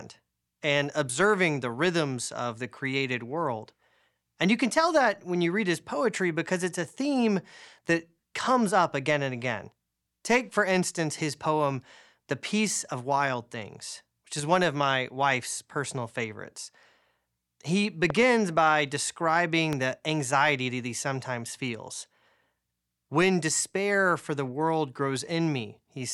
and observing the rhythms of the created world. And you can tell that when you read his poetry because it's a theme that comes up again and again. Take, for instance, his poem, The Peace of Wild Things, which is one of my wife's personal favorites. He begins by describing the anxiety that he sometimes feels. When despair for the world grows in me, he